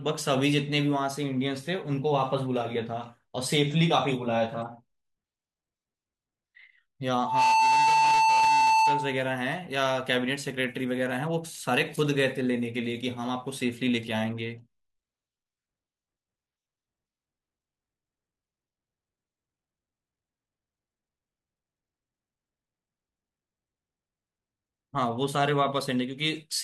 सभी जितने भी वहां से इंडियंस थे उनको वापस बुला लिया था और सेफली काफी बुलाया था या हाँ इवन जो हमारे फॉरेन मिनिस्टर्स वगैरह हैं या कैबिनेट सेक्रेटरी वगैरह हैं वो सारे खुद गए थे लेने के लिए कि हम आपको सेफली लेके आएंगे हाँ वो सारे वापस लेंगे क्योंकि